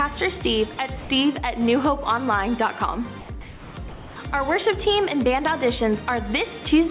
Pastor Steve at steve at newhopeonline.com. Our worship team and band auditions are this Tuesday